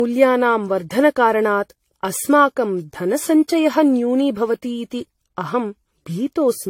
तैलमूल्यानां वर्धनकारणात् अस्माकं धनसञ्चयः न्यूनीभवति इति अहं भीतोऽस्मि।